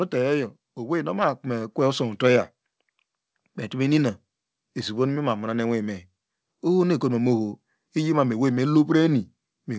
onutegoe oweyna omakne ekwe usow tweya kpeeirubo inina eswo mima munohine inwime oho nu ekotu nun oho iyi ma awey mehova eni